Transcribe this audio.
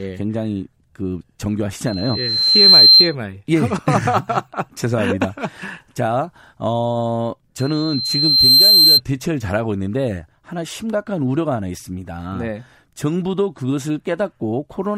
예. 굉장히 그 정교하시잖아요. 예, TMI, TMI. 예. 죄송합니다. 자, 어, 저는 지금 굉장히 우리가 대처를 잘하고 있는데 하나 심각한 우려가 하나 있습니다. 네. 정부도 그것을 깨닫고